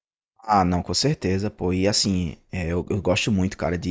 Ah, não, com certeza, pô. E assim, é, eu, eu gosto muito, cara, de,